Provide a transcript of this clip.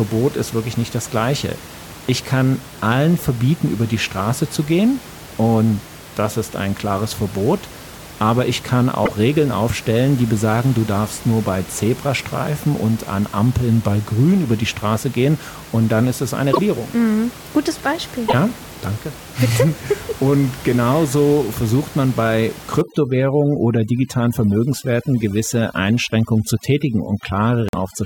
Verbot ist wirklich nicht das Gleiche. Ich kann allen verbieten, über die Straße zu gehen und das ist ein klares Verbot. Aber ich kann auch Regeln aufstellen, die besagen, du darfst nur bei Zebrastreifen und an Ampeln bei Grün über die Straße gehen und dann ist es eine Regulierung. Mhm. Gutes Beispiel. Ja, Danke. und genauso versucht man bei Kryptowährungen oder digitalen Vermögenswerten gewisse Einschränkungen zu tätigen und klare